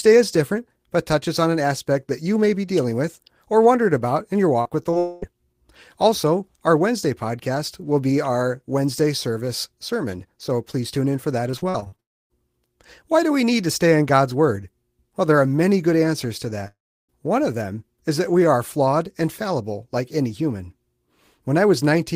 day is different, but touches on an aspect that you may be dealing with or wondered about in your walk with the Lord. Also, our Wednesday podcast will be our Wednesday service sermon, so please tune in for that as well. Why do we need to stay in God's Word? Well, there are many good answers to that. One of them is that we are flawed and fallible like any human. When I was 19,